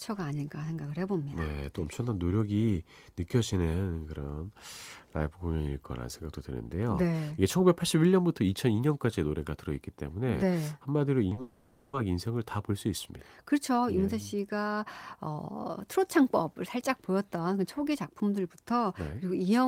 최초가 아닌가 생각을 해봅니다. 네, 또 엄청난 노력이 느껴지는 그런 라이브 공연일 거라는 생각도 드는데요. 네. 이게 1981년부터 2002년까지의 노래가 들어있기 때문에 네. 한마디로 이문세의 음악 인생을 다 볼 수 있습니다. 그렇죠. 예. 이문세 씨가 어, 트롯 창법을 살짝 보였던 그 초기 작품들부터 네. 그리고 이영훈